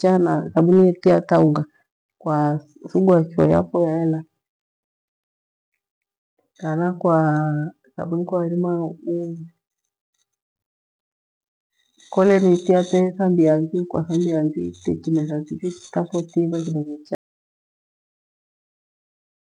na thabuni tiya ta unga thigua choo yafo yada, kana kwa thabuni kwa irima ukore ni tia tethambia njuri tafo kimetha njwi tafo kivo kindo kicha du.